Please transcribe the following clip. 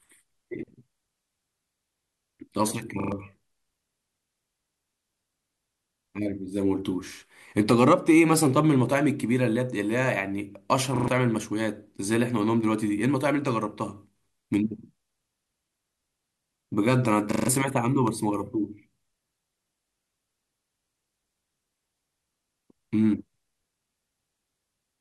قصر الكباب عارف زي ما قلتوش انت جربت ايه مثلا طب من المطاعم الكبيره اللي هي بت- اللي هي يعني اشهر مطاعم المشويات زي اللي احنا قلناهم دلوقتي دي ايه المطاعم اللي انت جربتها من بجد انا الدهان سمعت عنه بس ما جربتوش امم